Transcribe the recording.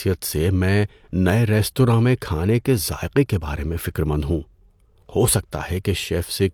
حیثیت سے، میں نئے ریستوراں میں کھانے کے ذائقے کے بارے میں فکر مند ہوں۔ ہو سکتا ہے کہ شیف سے